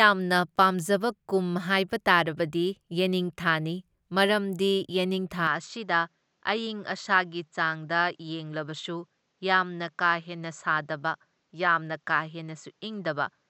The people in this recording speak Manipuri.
ꯌꯥꯝꯅ ꯄꯥꯝꯖꯕ ꯀꯨꯝ ꯍꯥꯏꯕ ꯇꯥꯔꯕꯗꯤ ꯌꯦꯅꯤꯡꯊꯥꯅꯤ, ꯃꯔꯝꯗꯤ ꯌꯦꯅꯤꯡꯊꯥ ꯑꯁꯤꯗ ꯑꯏꯪ ꯑꯁꯥꯒꯤ ꯆꯥꯡꯗ ꯌꯦꯡꯂꯕꯁꯨ ꯌꯥꯝꯅ ꯀꯥ ꯍꯦꯟꯅ ꯁꯥꯗꯕ ꯌꯥꯝꯅ ꯀꯥ ꯍꯦꯟꯅꯁꯨ ꯏꯪꯗꯕ,